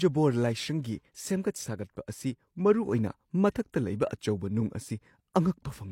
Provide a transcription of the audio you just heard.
ꯊꯥꯟꯖꯥꯕꯨꯔ ꯂꯥꯏꯁꯪꯒꯤ ꯁꯦꯝꯒꯠ-ꯁꯥꯒꯠꯄ ꯑꯁꯤ, ꯃꯔꯨꯑꯣꯏꯅ ꯃꯊꯛꯇ ꯂꯩꯕ ꯑꯆꯧꯕ ꯅꯨꯡ ꯑꯁꯤ, ꯑꯉꯛꯄ ꯐꯪꯅ